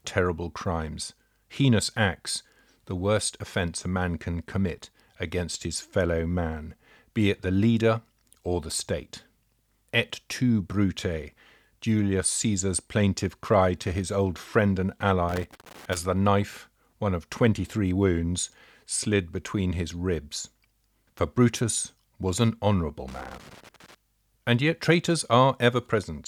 terrible crimes, heinous acts, the worst offence a man can commit against his fellow man, be it the leader or the state et tu, Brute, Julius Caesar's plaintive cry to his old friend and ally, as the knife, one of twenty three wounds, slid between his ribs. For Brutus was an honourable man. And yet traitors are ever present,